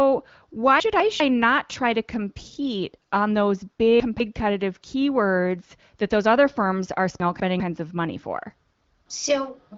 why should I not try to compete on those big competitive keywords that those other firms are spending all kinds of money for? So,